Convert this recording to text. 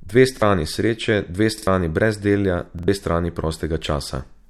Dve strani sreče, dve strani brezdelja, dve strani prostega časa.